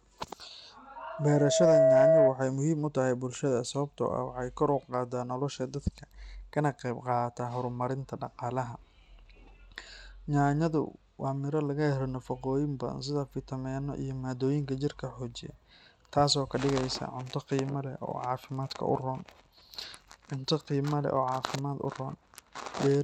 Beerashada yaanyo waxay muhiim u tahay bulshada sababtoo ah waxay kor u qaaddaa nolosha dadka kana qayb qaadataa horumarinta dhaqaalaha. Yaanyadu waa midho laga helo nafaqooyin badan sida fiitamiinnada iyo maadooyinka jirka xoojiya, taasoo ka dhigaysa cunto qiimo leh oo caafimaad u roon.